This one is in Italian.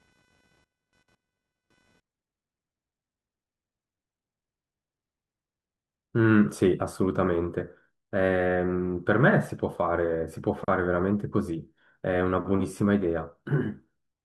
Mm, sì, assolutamente. Ehm, per me si può fare, si può fare veramente così. È una buonissima idea.